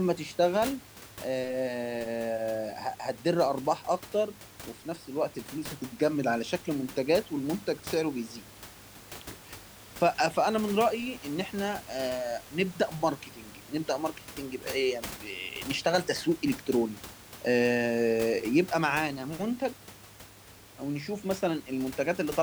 تشتغل آه، ه- هتدر ارباح اكتر وفي نفس الوقت الفلوس هتتجمد على شكل منتجات والمنتج سعره بيزيد ف- فانا من رايي ان احنا آه، نبدا ماركتنج نبدا ماركتنج بايه يعني ب- نشتغل تسويق الكتروني آه، يبقى معانا منتج او نشوف مثلا المنتجات اللي